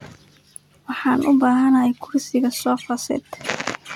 Waxan ubahanhy kursiga sofa set.